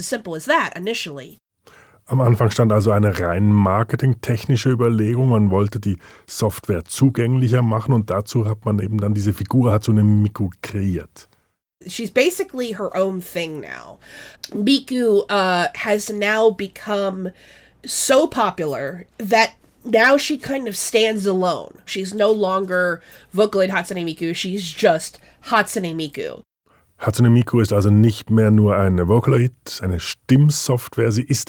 as simple as that initially. Am Anfang stand also eine rein marketingtechnische Überlegung. Man wollte die Software zugänglicher machen und dazu hat man eben dann diese Figur Hatsune Miku kreiert. She's basically her own thing now. Miku uh, has now become so popular that now she kind of stands alone. She's no longer Vocaloid Hatsune Miku, she's just Hatsune Miku. Hatsune Miku ist also nicht mehr nur eine Vocaloid, eine Stimmsoftware, sie ist